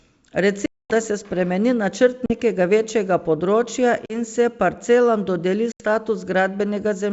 Recimo, da se spremeni načrt nekega večjega področja in se parcelam dodeli status gradbenega